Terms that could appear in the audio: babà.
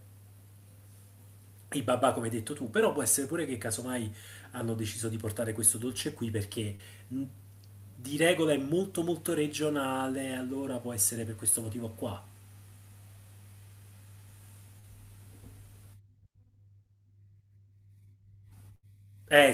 i babà come hai detto tu, però può essere pure che casomai hanno deciso di portare questo dolce qui perché mh, di regola è molto molto regionale, allora può essere per questo motivo qua. Eh